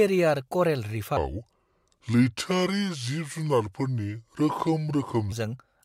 barrier coral रीफआव लैथोआरि जिब-जुनारफोरनि रोखोम-रोखोमजों